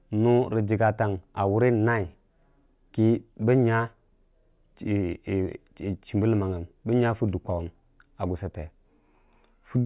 nuu rə jəggatang a wurəm nai kə bən nya chimbə